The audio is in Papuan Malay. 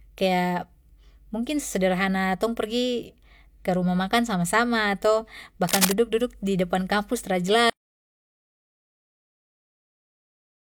kaya mungkin sesederhana tong pergi ke rumah makan sama sama atau bahkan duduk duduk di depan kampus tra jelas